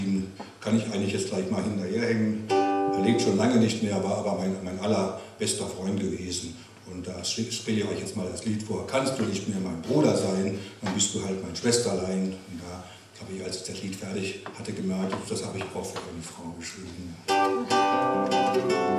Kann ich eigentlich jetzt gleich mal hinterherhängen. Er lebt schon lange nicht mehr, war aber mein, mein allerbester Freund gewesen. Und da spiele ich euch jetzt mal das Lied vor. Kannst du nicht mehr mein Bruder sein, dann bist du halt mein Schwesterlein. Und da habe ich, als ich das Lied fertig hatte, gemerkt, das habe ich auch für eine Frau geschrieben.